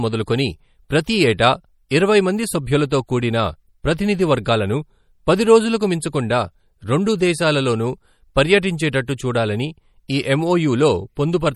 మొదలుకొని ప్రతి ఏటా ఇరవై మంది సభ్యులతో కూడిన ప్రతినిధి వర్గాలను పది రోజులకు మించకుండా రెండు దేశాలలోనూ పర్యటించేటట్టు చూడాలని ఈ ఎంఒయు లో